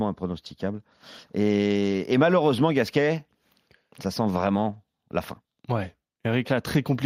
impronosticable. Et, et malheureusement, Gasquet, ça sent vraiment la fin. Ouais. Eric là, très